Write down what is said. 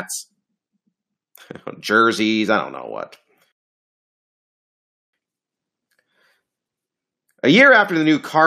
jerseys, I don't know what. A year after the new carpet